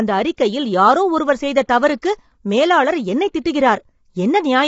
அந்த அறிக்கையில் யாரோ ஒருவர் செய்த தவறுக்கு மேலாளர் என்னைத் திட்டுகிறார். என்ன நியாயம்?